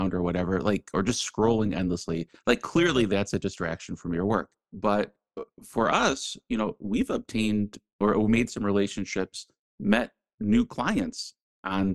or whatever like or just scrolling endlessly like clearly that's a distraction from your work. But uh, for us, you know, we've obtained or, made some relationships, met new clients on